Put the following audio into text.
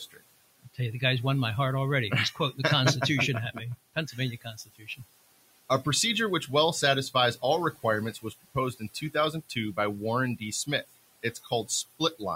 district. I tell you, the guy's won my heart already. He's quoting the Constitution at me, Pennsylvania Constitution. A procedure which well satisfies all requirements was proposed in 2002 by Warren D. Smith. It's called split